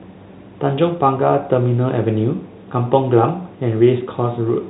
Tanjong Pagar Terminal Avenue Kampung Glam and Race Course Road